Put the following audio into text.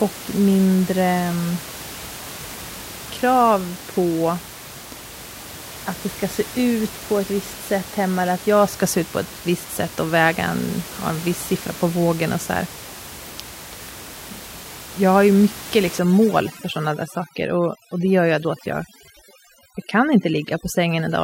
Och mindre mm, krav på att det ska se ut på ett visst sätt hemma eller att jag ska se ut på ett visst sätt och vägen ha en viss siffra på vågen och så här jag har ju mycket liksom mål för sådana där saker och, och det gör jag då att jag, jag kan inte ligga på sängen en dag